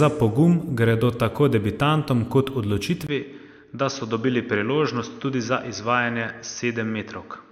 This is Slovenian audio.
za pogum gredo tako debitantom kot odločitvi, da so dobili priložnost tudi za izvajanje sedemmetrovk.